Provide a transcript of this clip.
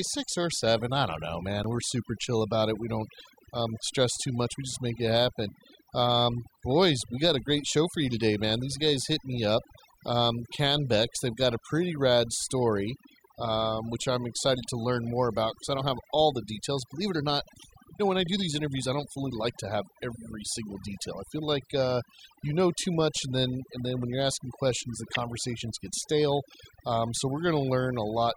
6 or 7. I don't know, man. We're super chill about it. We don't um, stress too much. We just make it happen. Um, boys, we got a great show for you today, man. These guys hit me up. Um, Canbex, they've got a pretty rad story, um, which I'm excited to learn more about because I don't have all the details. Believe it or not, you know, when I do these interviews, I don't fully like to have every single detail. I feel like uh, you know too much, and then and then when you're asking questions, the conversations get stale. Um, so we're going to learn a lot